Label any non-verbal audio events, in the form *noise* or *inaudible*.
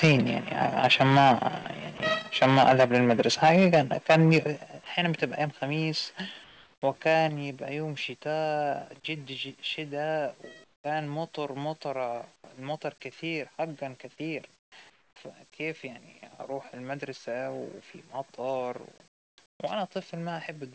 يقولون عنى شخصية قوية ومستقلة، إنهم دايم يحكون عنى هكذا حتى قدامى على مسمعى، يعنى إنه إنتى مرة شخصية قوية، مرة وحدة مستقلة، أحيانا يحكوا إنى مرة شخص عصبى، *hesitation* ما بعرف هذى